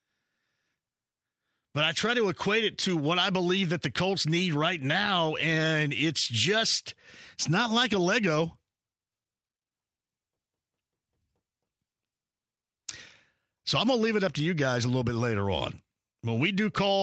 but I try to equate it to what I believe that the Colts need right now. And it's just, it's not like a Lego. So I'm going to leave it up to you guys a little bit later on. When we do calls